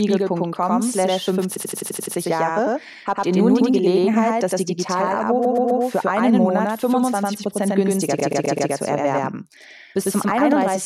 effekten-spiegel.com slash 50 Jahre habt ihr nun die Gelegenheit, das Digitalabo für einen Monat 25% Prozent günstiger zu erwerben. Bis zum 31.